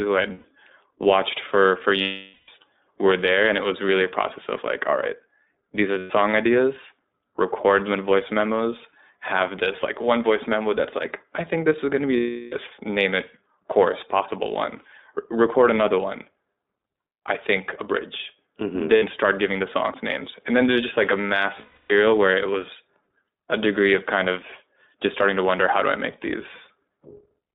who I'd watched for for years were there, and it was really a process of like, all right, these are the song ideas, record them in voice memos, have this like one voice memo that's like, I think this is going to be chorus, name it chorus possible one, R- record another one, I think a bridge. Mm-hmm. Then start giving the songs names, and then there's just like a massive material where it was a degree of kind of just starting to wonder how do I make these